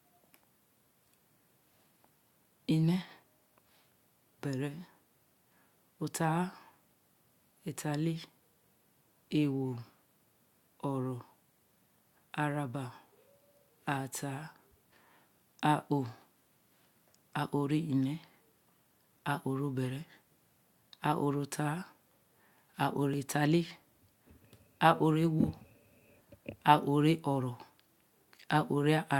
en̄ee, bere, ttãa, ttãa lẽe, e-wo õ- rõ aa raba, ãa ttaa, sira õ a-o, õ re nẽe, a- o rẽe ne. ã- o reebere a- o rẽe ttãa, ã-o rẽe ttaa lẽe, ã- õ rẽe e- wo, a- õ rẽe oro, a- o ra